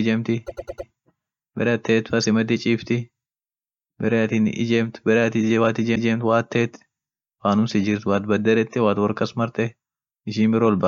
siijemti bare at teet fa simadi chiifti, bare atin ijemt bare